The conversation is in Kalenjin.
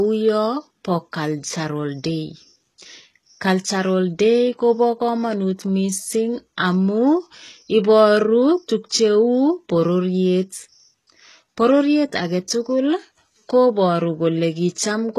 yo bo Cultural day. Cultural day ko bo komonut missing amu iboru tuguk cheu bororiet. Bororiet age tugul koboru kole kicham